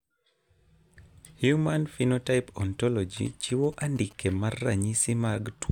Human Phenotype Ontology chiwo andike mar ranyisi mag